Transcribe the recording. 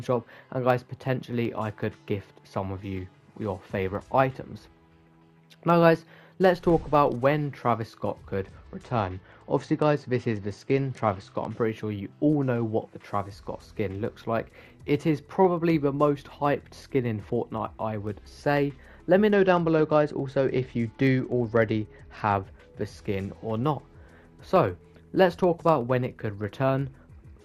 shop, and guys, potentially I could gift some of you your favourite items. Now, guys, let's talk about when Travis Scott could return. Obviously guys, this is the skin Travis Scott. I'm pretty sure you all know what the Travis Scott skin looks like. It is probably the most hyped skin in Fortnite, I would say. Let me know down below guys also if you do already have the skin or not. So, let's talk about when it could return.